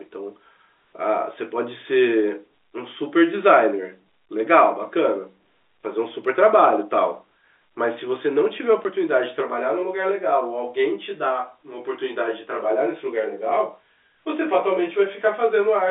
Então, ah, você pode ser um super designer, legal, bacana, fazer um super trabalho, tal. Mas se você não tiver a oportunidade de trabalhar num lugar legal, ou alguém te dá uma oportunidade de trabalhar nesse lugar legal, você fatalmente vai ficar fazendo arte